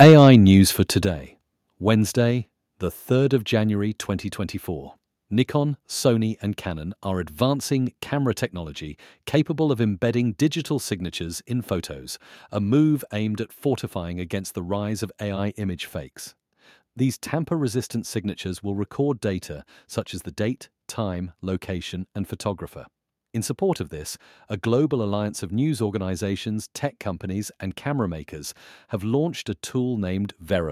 AI news for today, Wednesday, the 3rd of January 2024. Nikon, Sony, and Canon are advancing camera technology capable of embedding digital signatures in photos, a move aimed at fortifying against the rise of AI image fakes. These tamper resistant signatures will record data such as the date, time, location, and photographer. In support of this, a global alliance of news organizations, tech companies, and camera makers have launched a tool named